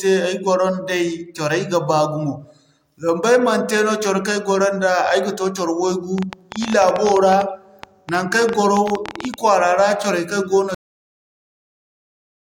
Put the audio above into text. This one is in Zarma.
se, ay goro nday, coray ga baa gumo. Zama ba ay man te no coro kaŋ ay gwaro nda ay ga toh coro way-gu, ir laabo ra naŋkaŋ ay gwaro ir kwaara ra, coray kay goono